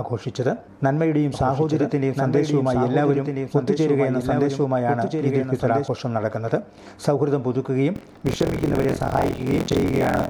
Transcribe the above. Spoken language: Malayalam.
ആഘോഷിച്ചത് നന്മയുടെയും സാഹോദര്യത്തിൻ്റെയും സന്ദേശവുമായി എല്ലാവരും ഒത്തുചേരുക എന്ന സന്ദേശവുമായാണ് ഈദുൽ ഫിത്തർ ആഘോഷം നടക്കുന്നത് സൗഹൃദം പുതുക്കുകയും വിഷമിക്കുന്നവരെ സഹായിക്കുകയും ചെയ്യുകയാണ്